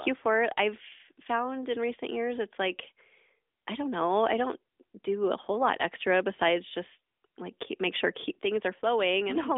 Q4, I've found in recent years, it's like I don't know, I don't do a whole lot extra besides just like keep, make sure keep, things are flowing and all